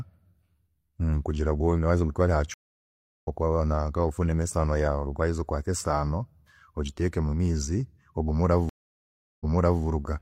kugira gwoome, waheza oragutwaara aha kugira ngu otungemu esaano, waheza okwaate esaano ogiteekeke mumaizi reero ogite ahamahega ogume oravuruga,